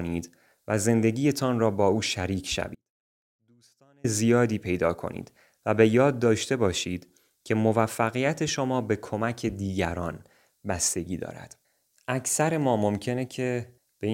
کنید و زندگیتان را با او شریک شوید. زیادی پیدا کنید و به یاد داشته باشید که موفقیت شما به کمک دیگران بستگی دارد اکثر ما ممکنه که به این